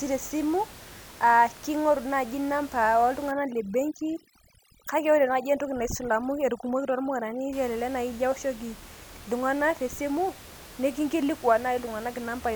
sii te simu, kingoru naaji CS[number]Cs oo iltung'anak le benki kake ore naaji entoki naisul ama enotokitio irmukurani kelelek naaji ijo aoshoki iltung'anak te simu nekinkilikuan naaji iltung'anak CS[number]CS